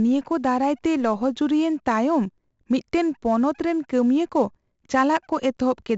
ᱠᱚ ᱫᱟᱨᱟᱭᱛᱮ ᱞᱚᱦᱚᱡᱩᱨᱤᱭᱮᱱ ᱛᱟᱭᱚᱢ ᱢᱤᱫᱴᱟᱝ ᱯᱚᱱᱚᱛ ᱨᱮᱱ ᱠᱟᱹᱢᱤᱭᱟᱹ ᱠᱚ ᱪᱟᱞᱟᱜ ᱠᱚ ᱮᱛᱚᱦᱚᱵ